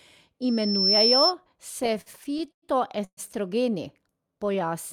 Imenujejo se fitoestrogeni, pojasni.